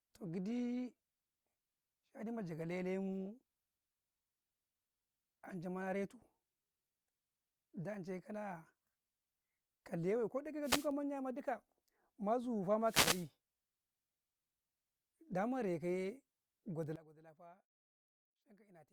﻿toh gi ɗii, gi ɗii ma jaga leleenuu ancai ma yratu. da ancai kata, kaleewai iko dage kadumi ka manya maduka mazu fama kaka'i daman rekayee, ka gudula-gudula fa canka inaa